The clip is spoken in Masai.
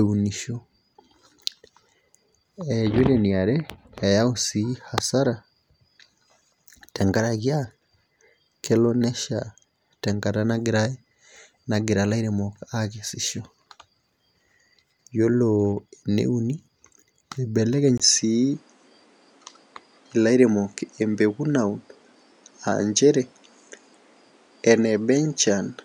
eunisho. iyiolo eniare, eyau sii asara, tenkaraki aa kelo nesha tenkata nagira ilairemok aakesisho. iyiolo eneuni Ibelekeny sii ilairemok empeku, naun aa nchere eneba enchan